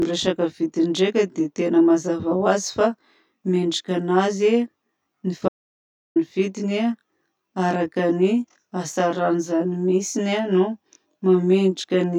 amin'ny resaka vidiny ndraika dia tena mazava ho azy mendrika ho azy ny vidiny araka ny hatsarany zany mihitsy no mahamendrika ny